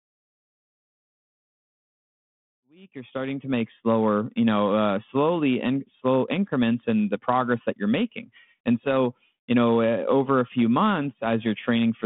what you're doing week after week. And so week after week, you're starting to make slower, you know, uh, slowly and slow increments in the progress that you're making. And so, you know, uh, over a few months, as you're training for